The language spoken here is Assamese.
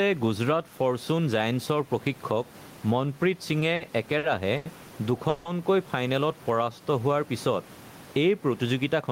গুজৰাট ফৰ্চুন জায়েন্টছৰ প্ৰশিক্ষক মনপ্ৰীত সিঙে একেৰাহে দুখনকৈ ফাইনেলত পৰাস্ত হোৱাৰ পিছত এই